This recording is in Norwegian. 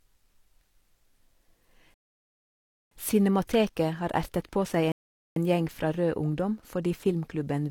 Cinemateket har ertet på seg en gjeng fra "Rød ungdom" fordi filmklubben